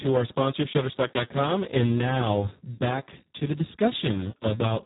to our sponsor, Shutterstock.com. And now back to the discussion about